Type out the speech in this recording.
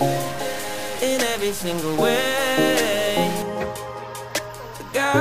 in every single way. The